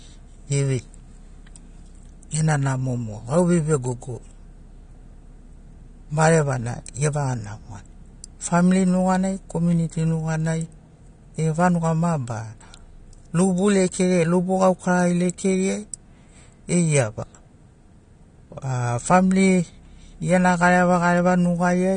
eveini ena namo moga gauvei vegogo marevana evaga namoani family nuganai komiuniti nuganai e vanuga mabarana lubu lekeriai lubu gaukara lekeriai eiava a family gena garevagareva nugariai